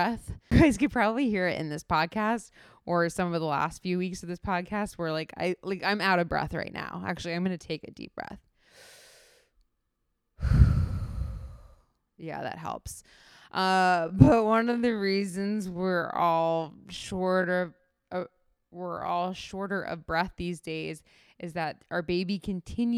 breath. You guys could probably hear it in this podcast or some of the last few weeks of this podcast where like I like I'm out of breath right now. Actually, I'm going to take a deep breath. yeah, that helps. Uh, but one of the reasons we're all short of uh, we're all shorter of breath these days is that our baby continues